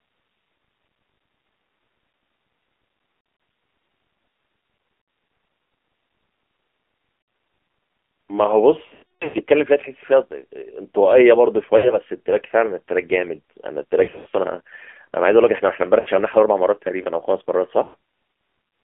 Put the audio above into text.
ما هو بص التون اللي بيتكلم فيها تحس فيها انطوائية برضه شوية بس التراك فعلا التراك جامد انا التراك يا اسطى انا انا عايز اقول لك احنا احنا امبارح شغلناه حوالي اربع مرات تقريبا او خمس مرات صح؟